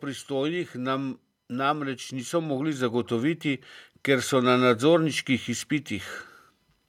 pristojnih nam namreč niso mogli zagotoviti, ker so na nadzorniških izpitih.